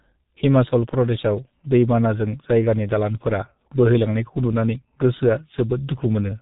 हिमाचल प्रदेशआव दै-बानाजों जायगानि दालानफोरा बोहैलांनायखौ नुनानै गोसोआ जोबोद दुखु मोनो।